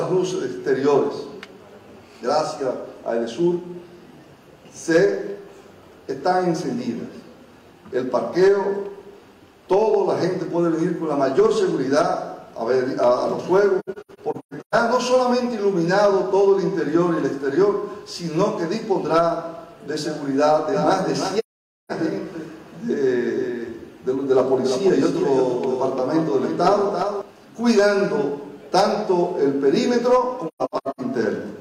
las luces exteriores, gracias a EDESUR, se están encendidas. El parqueo, toda la gente puede venir con la mayor seguridad a, ver, a, los juegos, porque estará no solamente iluminado todo el interior y el exterior, sino que dispondrá de seguridad de más de 100 agentes de, de la policía y otro departamento del Estado, cuidando tanto el perímetro como la parte interna.